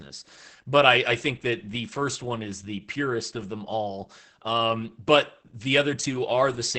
But I, I think that the first one is the purest of them all. Um, but the other two are the same